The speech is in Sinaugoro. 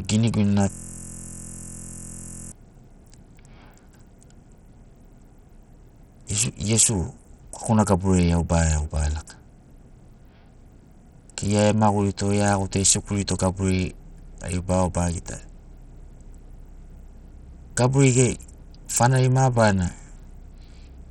Giniguinena iesu kwakuna gaburiai au bara iaḡo au ba laka ia gemagurito esikulito gaburiai bara iaḡo bara gita gaburi fanari mabarana